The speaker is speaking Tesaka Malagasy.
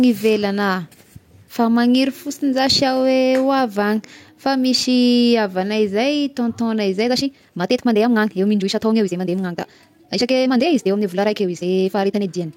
ivelagny ah, fa magniry fosiny zashy ao hoe hoavy agny, fa misy havagnay izay tontognay zay zashy matetika magndeha amignany eo amy indroa isa-taogna eo izy magndeha amignany da isake mandeha izy de eo amin'gne vola raiky eo ze faharetagn'ny diagny,